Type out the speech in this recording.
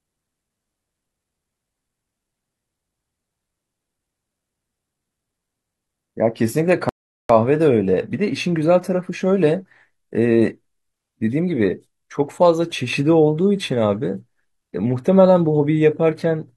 Ya kesinlikle kahve de öyle. Bir de işin güzel tarafı şöyle. e, dediğim gibi çok fazla çeşidi olduğu için abi e, muhtemelen bu hobiyi yaparken